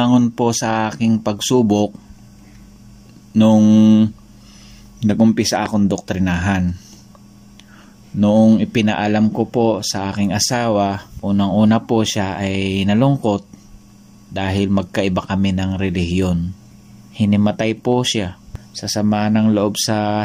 bumangon po sa aking pagsubok, nung nagumpisa akong doktrinahan. Noong ipinaalam ko po sa aking asawa, unang-una po siya ay nalungkot dahil magkaiba kami ng relihiyon. Hinimatay po siya sa sama ng loob sa